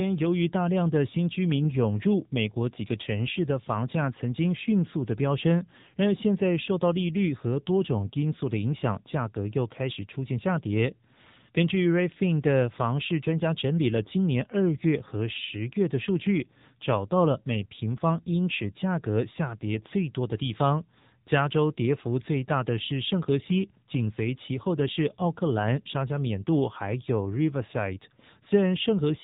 间，由于大量的新居民涌入，美国几个城市的房价曾经迅速的飙升。然而，现在受到利率和多种因素的影响，价格又开始出现下跌。根据 Rayfin 的房市专家整理了今年二月和十月的数据，找到了每平方英尺价格下跌最多的地方。加州跌幅最大的是圣荷西，紧随其后的是奥克兰、沙加缅度，还有 Riverside。虽然圣荷